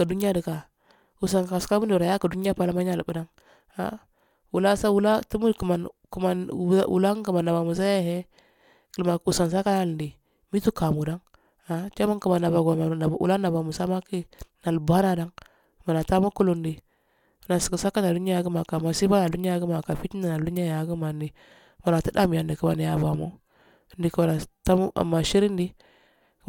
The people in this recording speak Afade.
aquayidankaa wusan wusankaaskusatuna aquayidanka wusan haskanduka wuyankaduyabilku yablndaa’ wulasa wulatumul kiman wula laimanyazahelailman sahee kilma kusan yahendi wiltu kamidun han timiyakiman wulanyabasaake dabinida kimaniya tamulkulundi kinaskisa kaledo nyika masibanado nyinkafintahun, nyi yagagimandi yiyamanne nyiyatatunmiyancle kimaniya yibamu ndi kimaniya tunbamo ashirdikimaniya